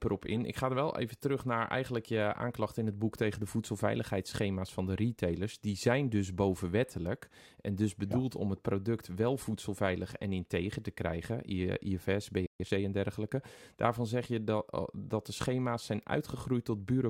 op in. Ik ga er wel even terug naar eigenlijk je aanklacht in het boek tegen de voedselveiligheidsschema's van de retailers. Die zijn dus bovenwettelijk en dus bedoeld om het product wel voedselveilig en integer te krijgen. IFS, BSC en dergelijke. Daarvan zeg je dat, oh, dat de schema's zijn uitgegroeid tot